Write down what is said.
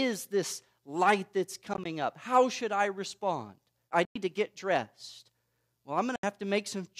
is this light that's coming up? How should I respond? I need to get dressed. Well, I'm going have to make some